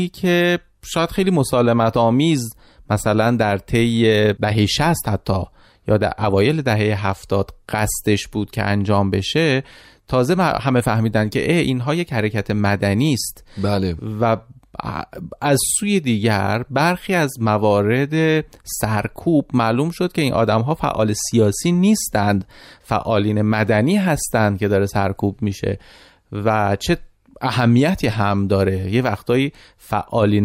که شاید خیلی مسالمت آمیز مثلا در طی دهه است حتی یا در اوایل دهه هفتاد قصدش بود که انجام بشه تازه همه فهمیدن که اینها یک حرکت مدنی است بله. و از سوی دیگر برخی از موارد سرکوب معلوم شد که این آدم ها فعال سیاسی نیستند فعالین مدنی هستند که داره سرکوب میشه و چه اهمیتی هم داره یه وقتایی فعالین